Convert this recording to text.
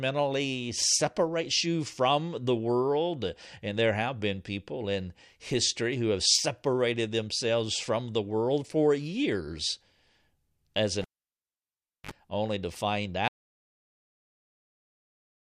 incrementally separates you from the world. And there have been people in history who have separated themselves from the world for years, as an only to find out